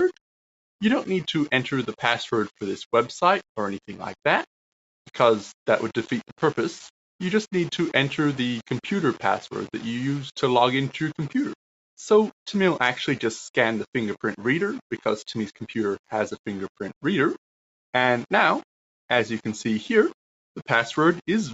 you don't need to enter the password for this website or anything like that, because that would defeat the purpose. You just need to enter the computer password that you use to log into your computer. So Timmy actually just scanned the fingerprint reader because Timmy's computer has a fingerprint reader. And now, as you can see here, the password is